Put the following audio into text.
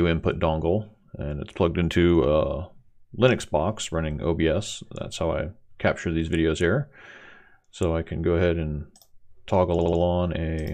input dongle, and it's plugged into a Linux box running OBS. That's how I capture these videos here. So I can go ahead and toggle on a